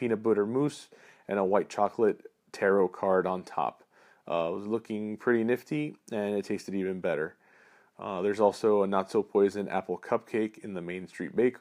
peanut butter mousse and a white chocolate tarot card on top. Uh, it was looking pretty nifty, and it tasted even better. Uh, there's also a not so poison apple cupcake in the Main Street Bakery,